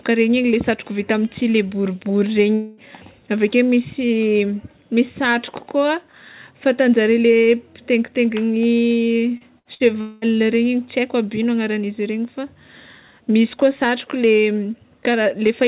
regny igny le satroko vita amy tsihy le bôribôry regny aveke misy misy satroko koa fataonjare le mpitengitenginy cheval regny igny tsy aiko aby ino agnaran'izy regny, fa misy koa satroko le kara le